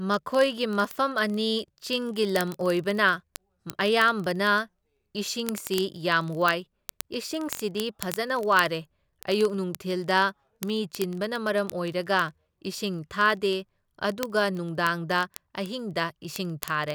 ꯃꯈꯣꯢꯒꯤ ꯃꯐꯝ ꯑꯅꯤ ꯆꯤꯡꯒꯤ ꯂꯝ ꯑꯣꯏꯕꯅ ꯑꯌꯥꯝꯕꯅ ꯏꯁꯤꯡꯁꯤ ꯌꯥꯝ ꯋꯥꯏ, ꯏꯁꯤꯡꯁꯤꯗꯤ ꯐꯖꯅ ꯋꯥꯔꯦ, ꯑꯌꯨꯛ ꯅꯨꯡꯊꯤꯜꯗ ꯃꯤ ꯆꯤꯟꯕꯅ ꯃꯔꯝ ꯑꯣꯏꯔꯒ ꯏꯁꯤꯡ ꯊꯥꯗꯦ ꯑꯗꯨꯒ ꯅꯨꯡꯗꯥꯡꯗ ꯑꯍꯤꯡꯗ ꯏꯁꯤꯡ ꯊꯥꯔꯦ꯫